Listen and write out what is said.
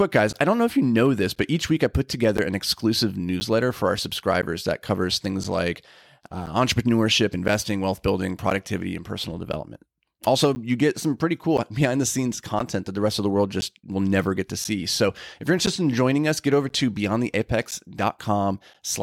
quick, guys, I don't know if you know this, but each week I put together an exclusive newsletter for our subscribers that covers things like uh, entrepreneurship, investing, wealth building, productivity, and personal development. Also, you get some pretty cool behind the scenes content that the rest of the world just will never get to see. So if you're interested in joining us, get over to beyondtheapex.com